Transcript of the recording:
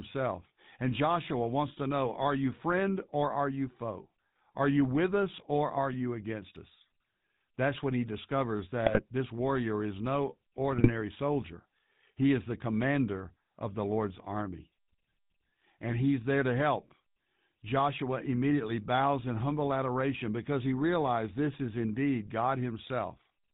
himself. And Joshua wants to know Are you friend or are you foe? Are you with us or are you against us? That's when he discovers that this warrior is no ordinary soldier. He is the commander of the Lord's army. And he's there to help. Joshua immediately bows in humble adoration because he realized this is indeed God Himself.